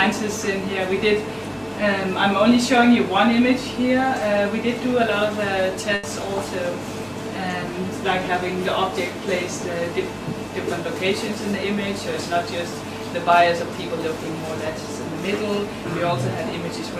scientists in here, we did, um, I'm only showing you one image here. Uh, we did do a lot of uh, tests also, um, like having the object placed uh, different locations in the image, so it's not just the bias of people looking more, less middle. We also had images